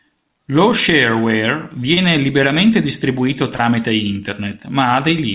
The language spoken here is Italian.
Lo shareware viene liberamente distribuito tramite internet ma ha dei